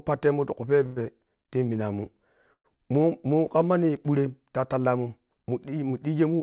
patemun ti khuphebe ti minamun munwam kha manne bhu em tatal temu mandhi mudhigemun